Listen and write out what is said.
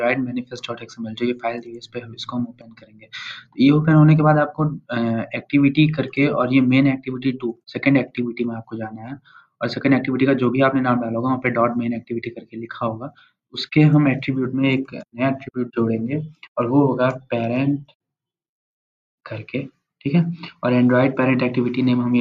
manifest dot x जो ये file थी इस पर हम इसको हम ओपन करेंगे तो ये ओपन होने के बाद आपको एक्टिविटी करके और ये main activity to second activity में आपको जाना है और सेकेंड एक्टिविटी का जो भी आपने नाम डाला होगा वहाँ पे डॉट मेन एक्टिविटी करके लिखा होगा उसके हम एट्रीब्यूट में एक नया एट्रीब्यूट जोड़ेंगे और वो होगा पेरेंट करके ठीक है और एंड्रॉयड पेरेंट एक्टिविटी नेम हम ये